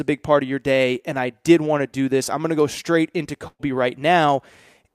a big part of your day, and I did want to do this. I'm going to go straight into Kobe right now.